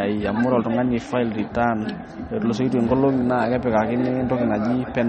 amu ore oltung'ani oi file return etulusoitie nkolong'i naa kepikakini entoki naji